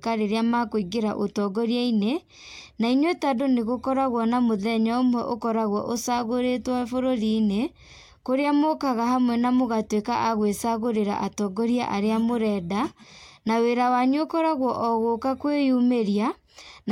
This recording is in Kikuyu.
rĩrĩa makũigĩra ũtongoriainĩ, na inyuĩ ta andũ nĩgũkoragwo na mũthenya ũmwe ũkoragwo ũcagũrĩtwo bũrũrinĩ, kũrĩa mũkaga hamwe na mũgatuĩka a gwĩcagũrĩra atongoria arĩa mũrenda, na wĩra wanyu ũkoragwo o gũka kwĩyumĩriia, na